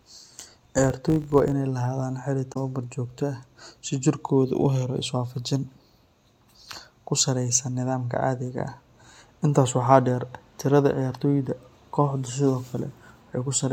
ciyaartoyga waa inaay lahadaan tababar joogta ah,